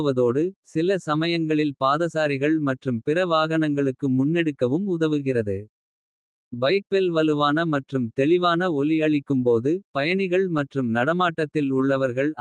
உதவுவதோடு. சில சமயங்களில் பாதசாரிகள் மற்றும் பிற வாகனங்களுக்கு. முன்னெடுக்கவும் உதவுகிறது. பைக் பெல் வலுவான மற்றும் தெளிவான ஒலி அளிக்கும்போது. பயணிகள் மற்றும் நடமாட்டத்தில் உள்ளவர்கள்